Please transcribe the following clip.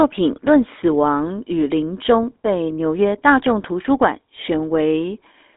品《论死亡与临终》被纽约大众图书馆选为